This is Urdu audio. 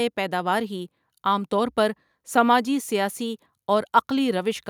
پیداوار ہی عام طور پر سماجی، سیاسی اور عقلی روش